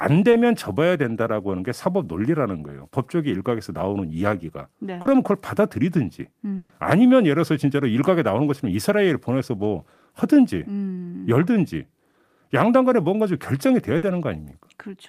안 되면 접어야 된다라고 하는 게 사법 논리라는 거예요. 법조계 일각에서 나오는 이야기가. 네. 그면 그걸 받아들이든지 음. 아니면 예를 들어서 진짜로 일각에 나오는 것처럼 이스라엘 보내서 뭐 하든지 음. 열든지 양당 간에 뭔가 좀 결정이 돼야 되는 거 아닙니까? 그렇죠.